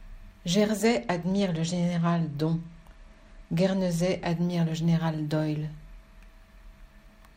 Jersey admire le général Don ; Guernesey admire le général Doyle.